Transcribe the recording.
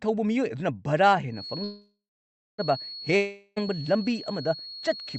ꯊꯧꯕ ꯃꯤꯑꯣꯏ ꯑꯗꯨꯅ ꯚꯔꯥ ꯍꯦꯟꯅ ꯐꯪꯅꯕ ꯍꯦꯟꯅ ꯁꯥꯡꯕ ꯂꯝꯕꯤ ꯑꯃꯗ ꯆꯠꯈꯤꯕꯗꯨꯗ ꯑꯩ